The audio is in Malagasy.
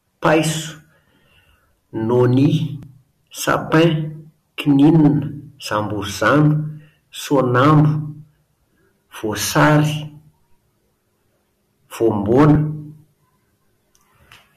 paiso, noni, sapin, kininina, zamborizano, soanambo, voasary, voamboana,